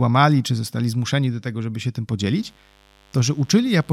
złamali, czy zostali zmuszeni do tego, żeby się tym podzielić, to że uczyli